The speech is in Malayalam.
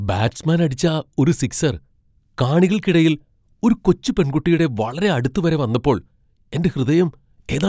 ബാറ്റ്സ്മാൻ അടിച്ച ഒരു സിക്സർ കാണികൾക്കിടയിൽ ഒരു കൊച്ചു പെൺകുട്ടിയുടെ വളരെ അടുത്ത് വരെ വന്നപ്പോൾ എന്റെ ഹൃദയം ഏതാണ്ട്